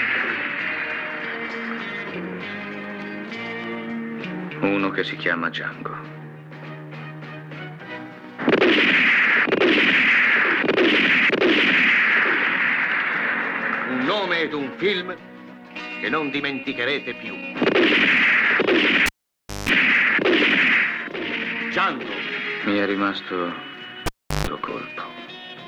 Uno che si chiama Django. nome ed un film che non dimenticherete più. Django. Mi è rimasto altro colpo.